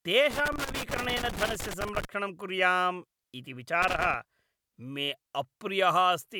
तेषां नवीकरणेन धनस्य संरक्षणम् कुर्याम् इति विचारः मे अप्रियः अस्ति।